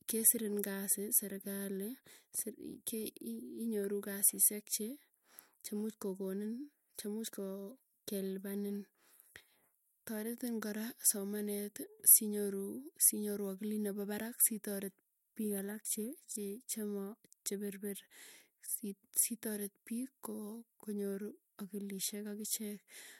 Kesirin kasii, serkali inyoru kasisyek, che chemuuch kokonin chemuuch koo kelipanin taretin kora somaneti, sinyoru sinyoru akilit nepa parak sitaret, piik alak che. chema che perper, sitaret piik koo konyor akilisyek, akichek,